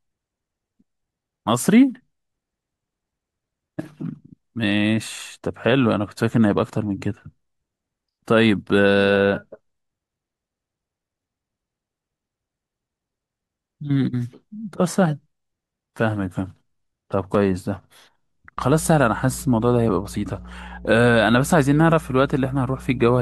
مصري ماشي طب حلو انا كنت فاكر ان هيبقى اكتر من كده طيب آه، م- م. طب سهل فاهمك فاهم طب كويس ده خلاص سهل انا حاسس الموضوع ده هيبقى بسيطة آه، انا بس عايزين نعرف في الوقت اللي احنا هنروح فيه الجو